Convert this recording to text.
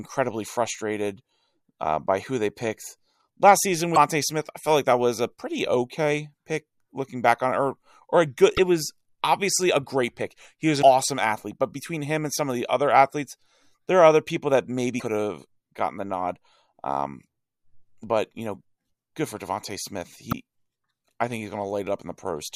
incredibly frustrated uh, by who they picked. Last season DeVonta Smith, I felt like that was a pretty okay pick looking back on it, or or a good. It was obviously a great pick. He was awesome athlete, but between him and some of the other athletes, there are other people that maybe could have gotten the nod. Um, but, you know, good for DeVonta Smith. He, I think he's going to light it up in the pros